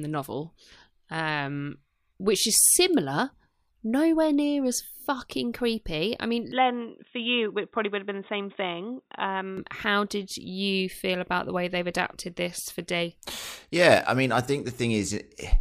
the novel, um, which is similar, nowhere near as fucking creepy. I mean, Len, for you, it probably would have been the same thing. Um, how did you feel about the way they've adapted this for D? Yeah, I mean, I think the thing is,